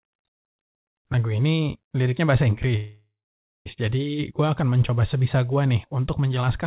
Lagu ini liriknya bahasa Inggris, jadi gue akan mencoba sebisa gue nih untuk menjelaskan